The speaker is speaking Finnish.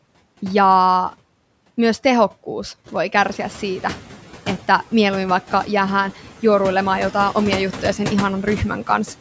Ja myös tehokkuus voi kärsiä siitä, että mieluummin vaikka jäähän juoruilemaan jotain omia juttuja sen ihanan ryhmän kanssa,